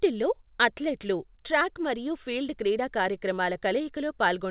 వీటిల్లో, అథ్లెట్లు ట్రాక్ మరియు ఫీల్డ్ క్రిడా కార్యక్రమాల కలయికలో